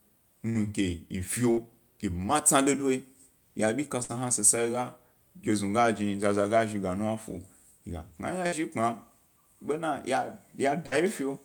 muhni yi fiwo yi matsi de doyi, ya abi kasa hna sasa geznu ga dni zaza gas hi ga nuwna fu yi ga kna yi yna zhi egbma, ḃena ya dawge